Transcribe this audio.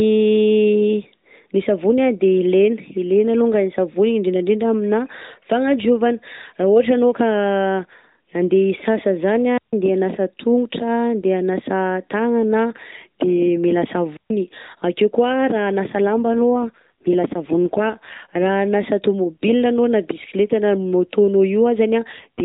Ny ny savony anh de ilaina, ilaina alongany ny savony indrindrandrindra aminà fagnadiovana. _x000D_ Raha ohatra anao ka andeha hisasa zany andeha hanasa tongotra, andeha hanasa tagnana de mila savony. _x000D_ Akeo koa raha hanasa lamba anao anh mila savony koà, raha hanasa tômôbila anao na bisikileta na môtônao io azany anh de